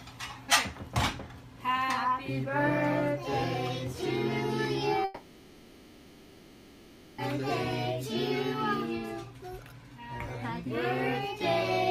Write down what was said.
Okay. Happy, Happy birthday, birthday to you.